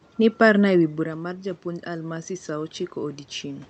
niiparna ewi bura mar japounj alimasi saa ochiko odieching